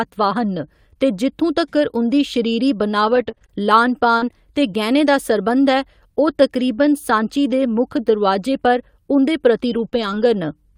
सातवाहन न ते जित्थूं तक्कर ​​उं'दी शरीरी बनावट, लान पान ते गैह्‌‌‌ने दा सरबंध ऐ, ओह् तकरीबन सांची दे मुक्ख दरोआजै पर उं'दे प्रतिरूपें आंह्‌गर न।